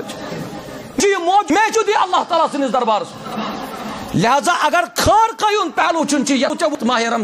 خرچ میں چھ موجود ہے اللہ تعالی سن دربار لہذا اگر قیون پہلو چا وچن چی یت ماہ